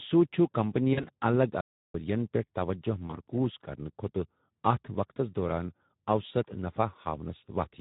سۭتۍ چُھ كمپنین، الگ ورین پیٹھ توجہِ مركوٗز كرنہٕ كھوتہٕ ، اتھ وقتس دوران اوسط نفع ہاونس وتھ